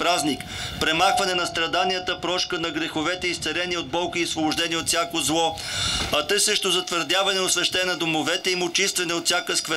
празник, премахване на страданията, прошка на греховете, изцеление от болка и освобождение от всяко зло, а Те също затвърдяване, освещена домовете им, мочистване от всяка